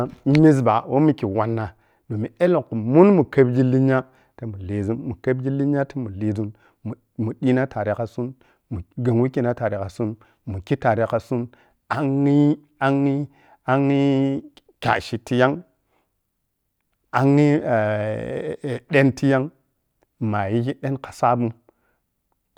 mizbah we mikhe wanna domin elenkhu mun mu kebji linya ɓamu lizun, mun kebji linya ta mu lizun mun ɓina tare kasun, mun gham wukhi na tare kasun, mu khi tarekasun anghiyi anghiyi anghiyi kyachin tiyau anghiyi eh eh eh den tiya mua yigɓen kasabin